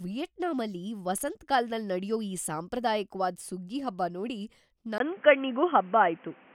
ವಿಯೆಟ್ನಾಮಲ್ಲಿ ವಸಂತಕಾಲ್ದಲ್ ನಡ್ಯೋ ಈ ಸಾಂಪ್ರದಾಯಿಕ್ವಾದ್ ಸುಗ್ಗಿ ಹಬ್ಬ ನೋಡಿ ನನ್‌ ಕಣ್ಣಿಗೂ ಹಬ್ಬ ಆಯ್ತು!